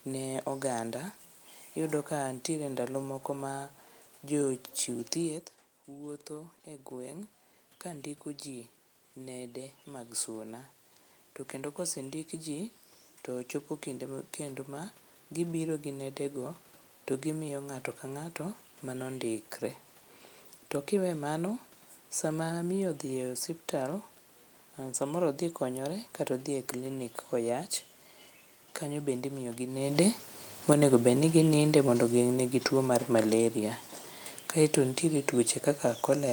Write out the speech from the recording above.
ne oganda. Iyudo ka ntiere ndalo moko ma jochiw thieth wuotho egweng' kandiko jii nede mag suna ,to kendo kosendik jii to chopo kinde kendo ma gibiro gi nede go to gimiyo ng'ato ka ng'ato mano ndikre. To kiwe mano sama miyo dhi osiptal samoro odhi konyore kato dhi e klinik koyach , kanyo bende imiyo gi nende monego bedni gininde mondo ogeng' ne gi tuo mar malaria. Kato ntie tuoche kaka cholera